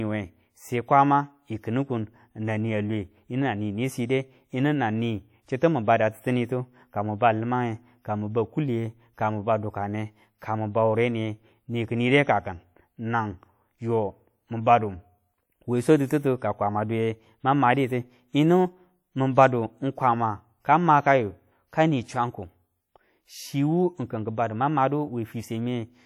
niwe se kwama kinu kun nan niya lwe yinu nanni ni side yinu nanni chitu mu bada titinitu ka mun ban limange ka mu ban kuliye, ka mu ban dukane, kamu ban wureniye niku nide ka kin nan yo mun badu we swatititu ka kwama duiye, mang maditu. Yinu mu badu ng kwama ka ma kaiyu kani swangki chiwu ng kin ki badu man madu we fiswe miye.